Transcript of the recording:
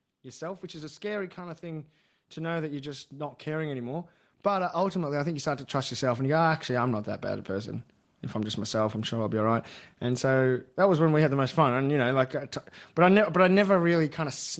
yourself, which is a scary kind of thing to know that you're just not caring anymore. But uh, ultimately, I think you start to trust yourself and you go, ah, actually, I'm not that bad a person. If I'm just myself, I'm sure I'll be all right. And so that was when we had the most fun. And you know, like, uh, but I but I never really kind of snapped.